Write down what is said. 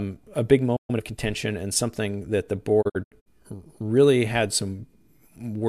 a big moment of contention, and something that the board really had some words